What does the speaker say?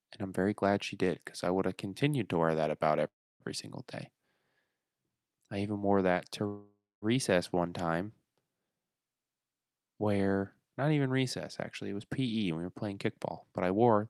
And I'm very glad she did because I would have continued to wear that about every single day. I even wore that to recess one time where, not even recess actually, it was PE and we were playing kickball, but I wore